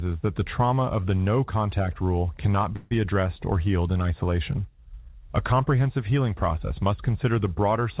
that the trauma of the no contact rule cannot be addressed or healed in isolation. A comprehensive healing process must consider the broader